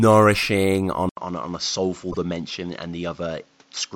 nourishing on, on, on a soulful dimension and the other screams